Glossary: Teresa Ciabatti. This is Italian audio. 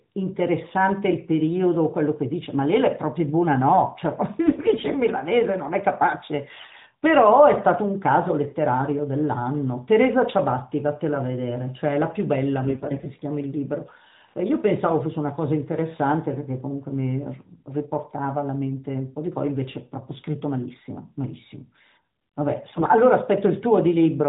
interessante il periodo, quello che dice, ma lei è proprio buona, no? Cioè, come si dice in milanese, non è capace. Però è stato un caso letterario dell'anno. Teresa Ciabatti, vattela a vedere, cioè è la più bella, mi pare che si chiami il libro. Eh, Io pensavo fosse una cosa interessante perché comunque mi r- riportava alla mente un po' di cose, invece è proprio scritto malissimo, malissimo. Vabbè, insomma, allora aspetto il tuo di libro,